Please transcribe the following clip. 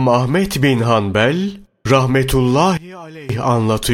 Ahmet bin Hanbel rahmetullahi aleyh anlatıyor.